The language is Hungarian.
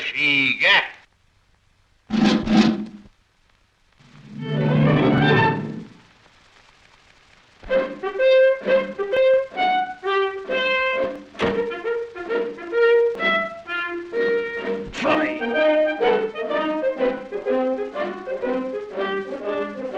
felsége.